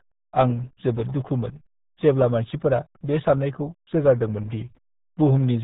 आं जोबोद दुखुमोन जेब्ला मानसिफोरा बे साननायखौ जोगारदोंमोन दि बुहुमनि